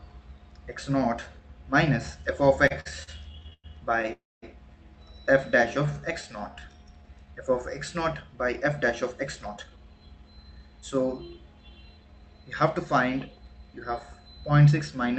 x naught minus f of x by f dash of x naught f of x naught by f dash of x naught so you have to find you have 0.6 minus